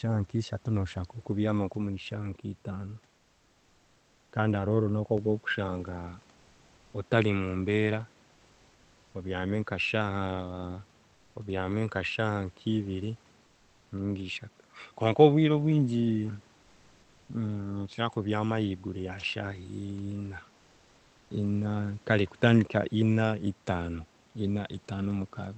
shaaha nka ishatu, nooshanga orikubyama nk'omuri shaaha nka itaano kandi hariho orunaku ogwokushanga otari mu mbeera obyame nka shaaha obyame nka shaaha nka ibiri ninga ishatu konka obwire obwingi ninkira kubyama ahiiguru ya shaaha ina, ina kare kutandika ina, itaano ina itaano mukaaga